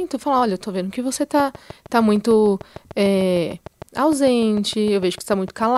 falar, olha, eu tô vendo que você tá, tá muito é, ausente, eu vejo que está muito